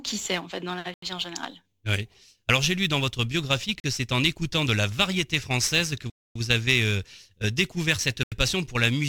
qui c'est en fait dans la vie en général. Oui. Alors j'ai lu dans votre biographie que c'est en écoutant de la variété française que vous avez euh, euh, découvert cette passion pour la